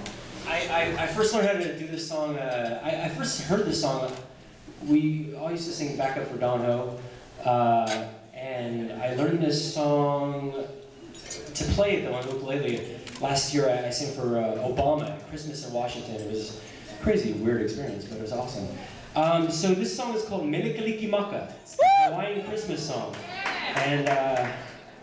I, I, I, first learned how to do this song, uh, I, I, first heard this song, we all used to sing Backup for Don Ho, uh, and I learned this song to play them on ukulele. Last year I, I sang for uh, Obama at Christmas in Washington. It was a crazy, weird experience, but it was awesome. Um, so this song is called Mele Kalikimaka. It's a Hawaiian Christmas song. And uh,